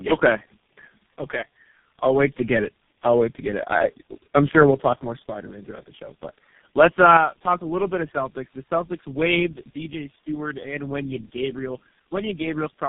getting. Okay. Okay. I'll wait to get it. I'll wait to get it. I I'm sure we'll talk more Spider-Man throughout the show, but let's uh talk a little bit of Celtics. The Celtics waived DJ Stewart and Wenyan Gabriel. Wenyan Gabriel's probably